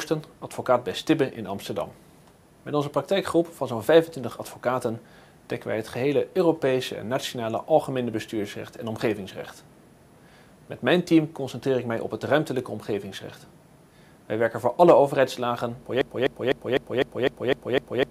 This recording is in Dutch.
Oosten, advocaat bij Stibbe in Amsterdam. Met onze praktijkgroep van zo'n 25 advocaten dekken wij het gehele Europese en nationale algemene bestuursrecht en omgevingsrecht. Met mijn team concentreer ik mij op het ruimtelijke omgevingsrecht. Wij werken voor alle overheidslagen,